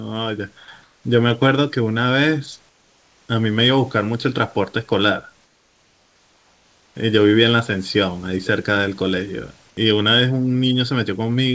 No, ya. Yo me acuerdo que una vez a mí me iba a buscar mucho el transporte escolar. Y yo vivía en la Ascensión, ahí cerca del colegio. Y una vez un niño se metió conmigo